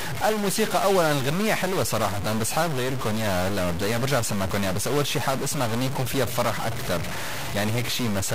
الموسيقى أولا الغنية حلوة صراحة بس حابب غير لكم إياها هلا مبدئيا برجع بسمعكم إياها بس أول شيء حابب اسمع غنيكم فيها بفرح أكثر يعني هيك شيء